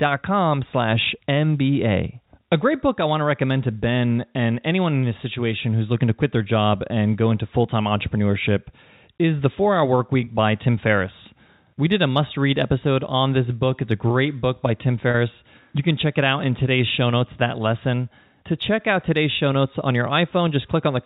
slash MBA. A great book I want to recommend to Ben and anyone in his situation who's looking to quit their job and go into full time entrepreneurship is The Four Hour Work Week by Tim Ferriss. We did a must read episode on this book. It's a great book by Tim Ferriss. You can check it out in today's show notes, that lesson. To check out today's show notes on your iPhone, just click on the